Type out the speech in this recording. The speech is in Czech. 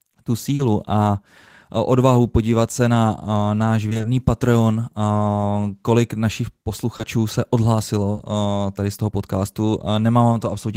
tu sílu a Eh, odvahu podívat se na eh, náš věrný Patreon, eh, kolik našich posluchačů se odhlásilo tady z toho podcastu. Nemám vám to absolutně